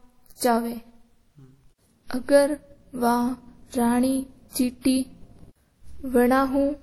हा। आहर वा रानी चाहती वणु